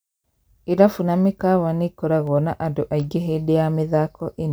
Irabu na mĩkawa nĩkoragwo na andũ aingĩ hĩndĩ ya mĩthako